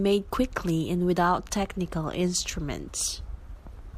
made quickly and without technical instruments.